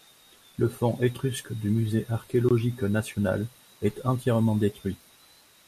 Le fond étrusque du musée archéologique national est entièrement détruit.